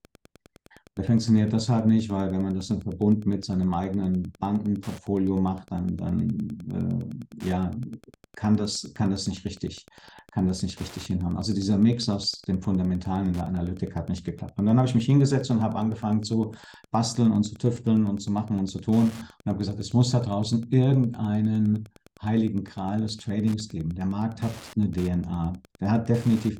Der funktioniert deshalb nicht, weil wenn man das im Verbund mit seinem eigenen Bankenportfolio macht, dann, dann äh, ja, kann das, kann das nicht richtig, kann das nicht richtig hinhauen. Also dieser Mix aus dem Fundamentalen in der Analytik hat nicht geklappt. Und dann habe ich mich hingesetzt und habe angefangen zu basteln und zu tüfteln und zu machen und zu tun und habe gesagt, es muss da draußen irgendeinen heiligen Kral des Tradings geben. Der Markt hat eine DNA. Der hat definitiv